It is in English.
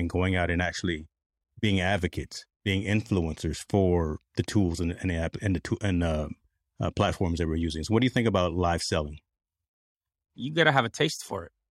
and going out and actually being advocates, being influencers for the tools and, and the app and the tool and uh, uh, platforms that we're using. So, what do you think about live selling? You gotta have a taste for it.